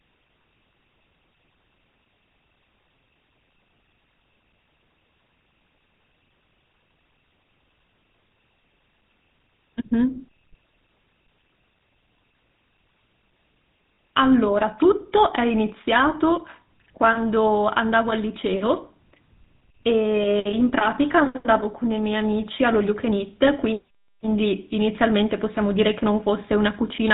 Mhm. Allora, tutto è iniziato quando andavo al liceo e in pratica andavo con i miei amici all'All You Can Eat, quindi inizialmente possiamo dire che non fosse una cucina